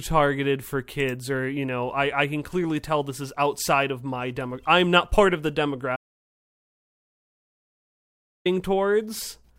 targeted for kids or you know I, I can clearly tell this is outside of my demo i'm not part of the demographic towards